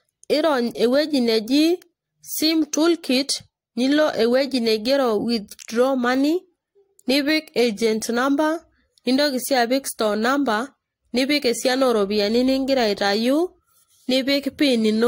Irony entoki naji Sim toolkit ,nilo ewueji nigero withdraw money ,nipik agent number ,nintoki si apik store number ,nipik esiana oropiyiani nigira aitayu, nipik PIN ino